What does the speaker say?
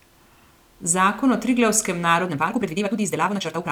Zakon o Triglavskem narodnem parku predvideva tudi izdelavo načrta